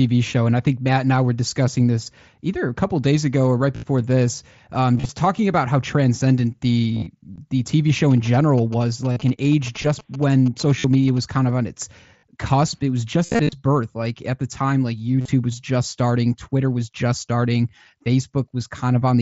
TV show, and I think Matt and I were discussing this either a couple days ago or right before this, um, just talking about how transcendent the the TV show in general was, like an age just when social media was kind of on its cusp. It was just at its birth. Like at the time, like YouTube was just starting, Twitter was just starting, Facebook was kind of on